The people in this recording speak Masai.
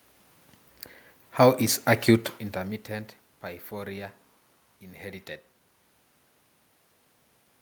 How is acute intermittent porphyria (AIP) inherited?